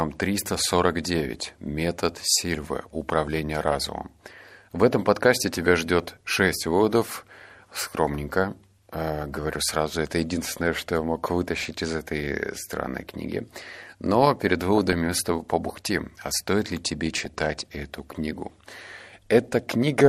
349 «Метод Сильвы. Управление разумом». В этом подкасте тебя ждет 6 выводов, скромненько, э, говорю сразу, это единственное, что я мог вытащить из этой странной книги. Но перед выводами мы с тобой побухтим, а стоит ли тебе читать эту книгу? Эта книга